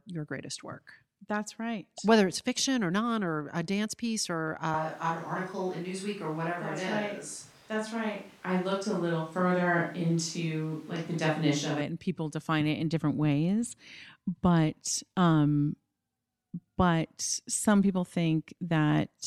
your greatest work. That's right. Whether it's fiction or non, or a dance piece or uh, an article in Newsweek or whatever That's right. That's right. I looked a little further into like the definition of it, and people define it in different ways, but um, but some people think that